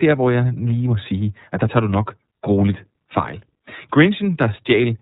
der, hvor jeg lige må sige, at der tager du nok grueligt fejl. Grinchen, der stjal